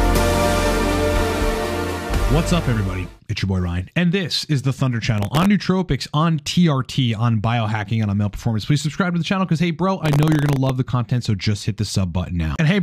What's up, everybody? It's your boy Ryan, and this is the Thunder Channel on Nootropics, on TRT, on biohacking, and on male performance. Please subscribe to the channel because, hey, bro, I know you're going to love the content, so just hit the sub button now. And hey,